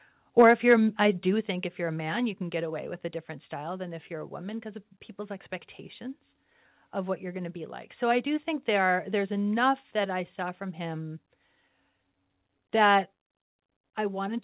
Or if you're, I do think if you're a man, you can get away with a different style than if you're a woman because of people's expectations of what you're going to be like. So I do think there are, there's enough that I saw from him that I wanted